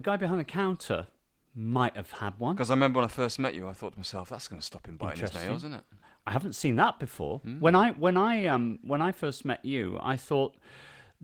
guy behind the counter might have had one. Because I remember when I first met you, I thought to myself, "That's going to stop him biting his nails, isn't it?" I haven't seen that before. Mm. When I when I um when I first met you, I thought